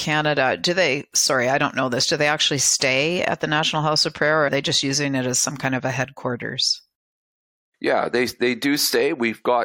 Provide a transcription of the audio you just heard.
canada do they sorry i don't know this do they actually stay at the national house of prayer or they just using it as some kind of a headquarters yeah they they do stay we've got